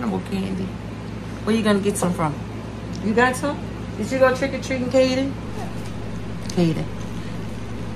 no more candy. Where you gonna get some from? You got some? Did you go trick or treating, Kayden? Kayden,